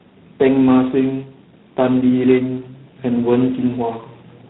Teng Mah Seng Tan Lee Leng and Wen Jinhua